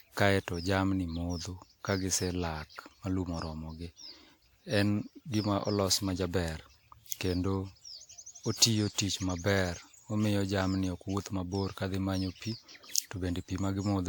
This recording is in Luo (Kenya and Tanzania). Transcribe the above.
kaeto jamni modho kagise lak ma lum oromo gi. En gima olos ma jaber, kendo otiyo tich maber, omiyo jamni ok wuoth mabor kadhi manyo pi. To be pi ma gimodho